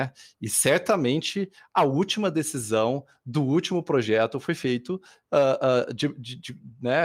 E certamente a última decisão do último projeto foi feito uh, uh, de, de, de, né,